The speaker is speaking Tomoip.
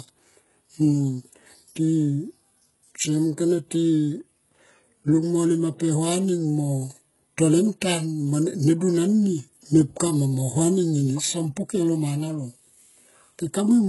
ti se munkone ti longo ma ne pehua ning mo ne tonem tan mo ne dun ani mepka ma mo huaning eni son poke aunga lo mana lon. Ke kamui